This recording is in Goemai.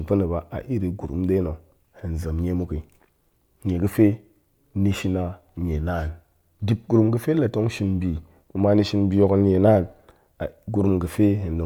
pa̱ni ba, a iri gurum nɗe na̱, hen zem nie muk i, nie ga̱fe ni shin a nie naan. dip gurum ga̱fe la tong shin bi, kuma ni shin bi hok a nie naan, gurum ga̱fe hen tong